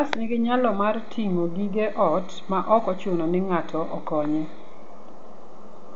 nigi nyalo mar ting'o gige ot maok ochuno ni ng'ato okonye.